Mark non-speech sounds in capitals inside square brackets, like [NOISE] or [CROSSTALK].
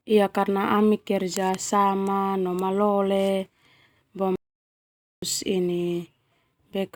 Karna ami kerja sama no malole ami harus [HESITATION]